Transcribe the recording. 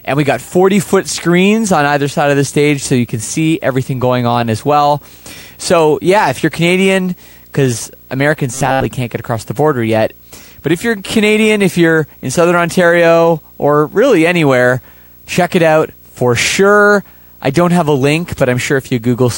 And we got 40 foot screens on either side of the stage so you can see everything going on as well. So, yeah, if you're Canadian, because Americans sadly can't get across the border yet, but if you're Canadian, if you're in Southern Ontario or really anywhere, check it out for sure. I don't have a link, but I'm sure if you Google